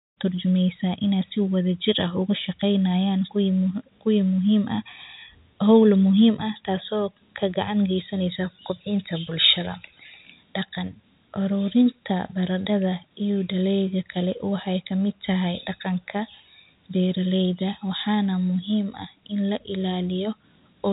katurjumeysa in aa si wadha jir ah oga shaqeynayan hol muhiim ah daqan ururinta daleyda kale waxee kamiid tahay daqanka bera leyda waxana muhiim ah in lailaliyo oo